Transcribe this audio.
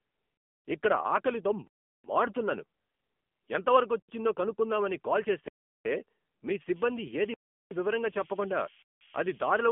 ఇక్కడ ఆకలితో మాడుతున్నాను. ఎంత వరకొచ్చిందో కనుక్కుందామని కాల్ చేస్తే, మీ సిబ్బంది ఏదీ వివరంగా చెప్పకుండా అది దారిలో ఉందన్నారు. ఒక హోటల్